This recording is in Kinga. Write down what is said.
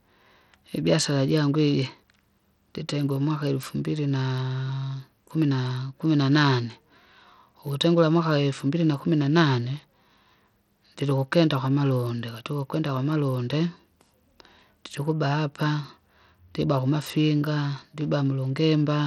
ibiasala jangu iji, nditengwe umwaka elufumbili naa kumi naa kumi na nane, ukutengura mwaka elufumbili na kumi na nane. Ndiri ukukinda kwamalundika tukukinda kwamalunde! chukuba apa, ndiba kumafinga, ndiba mulungimba,